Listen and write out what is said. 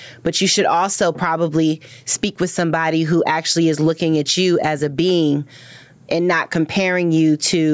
but you should also probably speak with somebody who actually is looking at you as a being and not comparing you to